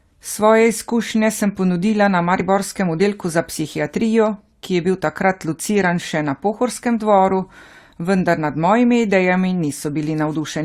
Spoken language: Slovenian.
Svoje izkušnje sem ponudila na mariborskem oddelku za psihiatrijo, ki je bil takrat lociran še na Pohorskem dvoru, vendar nad mojimi idejami niso bili navdušeni.